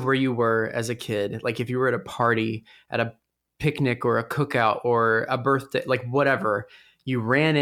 where you were as a kid, like if you were at a party, at a picnic or a cookout or a birthday, like whatever, you ran